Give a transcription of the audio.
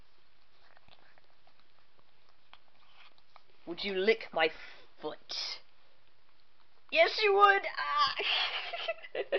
Would you lick my foot? Yes, you would. Ah.